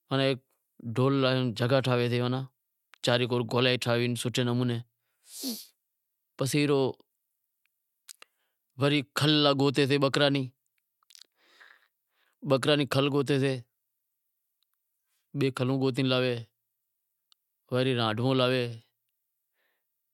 ماناں جگا ٹھاوسے ڈھول لا، چارے کور کھولے ٹھاوی سوٹھے نمونے پسے ایئے رو، پسے ایئے رو باکرے ری کھل گوتے تیں، بئی کھلوں گوتی لاوے، وری راڈووں